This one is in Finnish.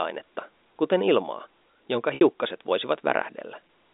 väliainetta, kuten ilmaa, jonka hiukkaset voisivat värähdellä.